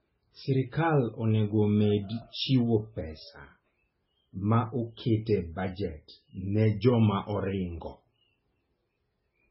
Sirkal onego omed chiwo pesa ma oket e bajet ne joma oringo.